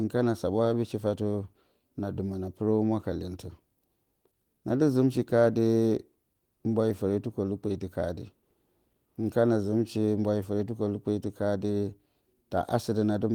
kana swaɓwa haɓyi shifatǝ, na dɨmǝ na pɨrǝ humwa ka lyentǝ. Na dɨ zɨmshi kaade mbwayi fǝre tukolukpetɨ kaade. Hɨn kana zɨmshe mbwayi fǝre tukolɨkpetɨ kaade, taa asǝ dǝ na dɨ